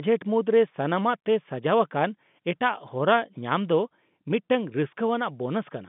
budget ᱢᱩᱫᱽᱨᱮ ᱥᱟᱱᱟᱢᱟᱜ ᱛᱮ ᱥᱟᱡᱟᱣ ᱟᱠᱟᱱ ᱮᱴᱟᱜ ᱦᱚᱨᱟ ᱧᱟᱢ ᱫᱚ ᱢᱤᱫᱴᱟᱝ ᱨᱟᱹᱥᱠᱟᱹᱣᱟᱱᱟᱜ ᱵᱳᱱᱟᱥ ᱠᱟᱱᱟ